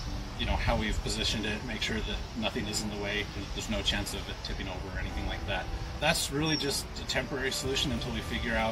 you know how we've positioned it, make sure that nothing is in the way, there's no chance of it tipping over or anything like that. That's really just a temporary solution until we figure out